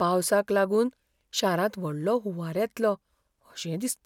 पावसाक लागून शारांत व्हडलो हुंवार येतलो अशें दिसता.